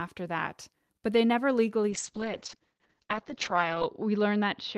after that, but they never legally split. At the trial, we learned that Sherry